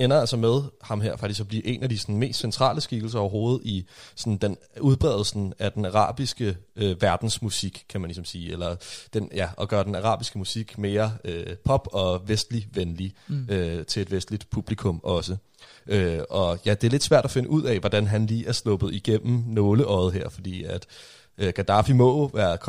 ender altså med ham her faktisk at blive en af de sådan, mest centrale skikkelser overhovedet i sådan, den udbredelsen af den arabiske øh, verdensmusik, kan man ligesom sige, eller den, ja, at gøre den arabiske musik mere øh, pop og vestlig venlig mm. øh, til et vestligt publikum også. Øh, og ja, det er lidt svært at finde ud af, hvordan han lige er sluppet igennem nåleøjet her, fordi at øh, Gaddafi må være